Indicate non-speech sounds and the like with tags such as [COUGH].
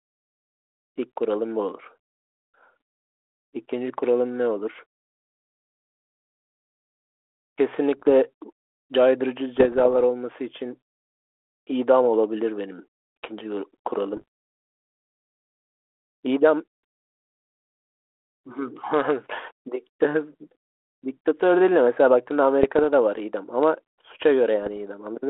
İlk kuralım bu olur. İkinci kuralım ne olur? Kesinlikle caydırıcı cezalar olması için idam olabilir benim ikinci kur- kuralım. İdam [LAUGHS] Dikta- diktatör değil de mesela baktığında Amerika'da da var idam ama suça göre yani idam anladın